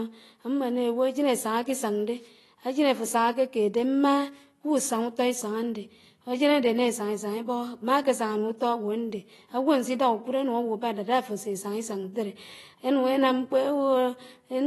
ámmó éná éwò ísáñ dé. ájén áfò sáñáké kéd dé mmáá, kùsáñá ùtó ísáñ ándé. ájén ádé né sáñá ísáñ íbóhó. ámá ké sáñá m’ufó ágwò ándé. ágwò ánsídá ùkùd ánùñ áwùbád dát áfò ásé sáñá ísáñ ñtéré. énùñ énámkpó éwòò